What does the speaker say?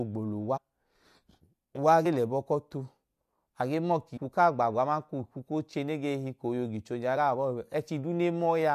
ogbɔ’uwa, uwaa gee lẹbo, kọtu age more k’ikwi ka agbaagbo amanupu kooche nege hi k’oyiegicho nya iga abon. Ẹchi du ne moyi